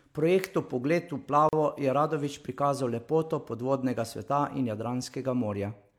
V projektu Pogled v plavo je Radović prikazal lepoto podvodnega sveta in Jadranskega morja.